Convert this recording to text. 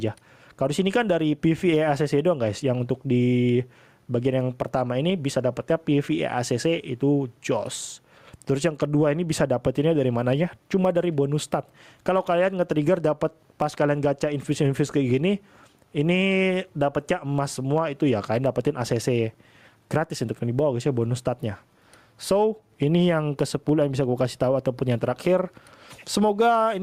aja. Kalau di sini kan dari PVE ACC doang guys, yang untuk di Bagian yang pertama ini bisa dapatnya PVE ACC itu JOS. Terus yang kedua ini bisa dapetinnya dari mana ya? Cuma dari bonus stat. Kalau kalian nge-trigger dapat pas kalian gacha infus-infus kayak gini, ini dapetnya emas semua itu ya kalian dapetin ACC gratis untuk yang di bawah guys ya bonus statnya. So, ini yang ke-10 yang bisa gue kasih tahu ataupun yang terakhir. Semoga ini